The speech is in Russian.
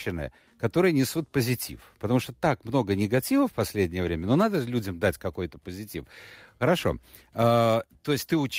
которые несут позитив. Потому что так много негатива в последнее время, но надо людям дать какой-то позитив. Хорошо. А, то есть ты